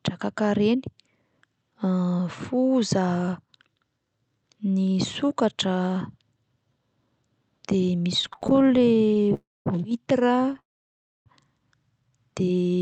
drakaka 'reny, foza, ny sokatra, de misy koa le huitre a, de